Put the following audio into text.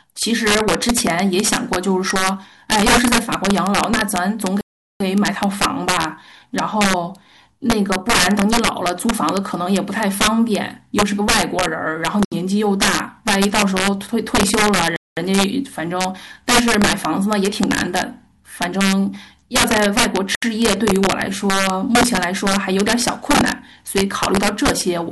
其实我之前也想过，就是说，哎，要是在法国养老，那咱总得买套房吧。然后，那个不然等你老了租房子可能也不太方便，又是个外国人儿，然后年纪又大，万一到时候退退休了，人家也反正，但是买房子呢也挺难的，反正要在外国置业，对于我来说，目前来说还有点小困难，所以考虑到这些，我